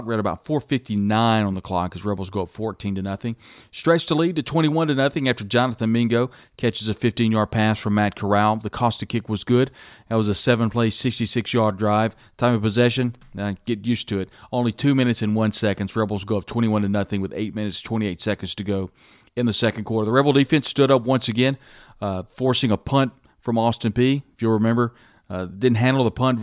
read about 4:59 on the clock as Rebels go up 14 to nothing. Stretch to lead to 21 to nothing after Jonathan Mingo catches a 15-yard pass from Matt Corral. The Costa kick was good. That was a seven-play, 66-yard drive. Time of possession, uh, get used to it. Only two minutes and one seconds. Rebels go up 21 to nothing with eight minutes 28 seconds to go in the second quarter. The Rebel defense stood up once again, uh, forcing a punt from Austin Peay. If you'll remember, uh, didn't handle the punt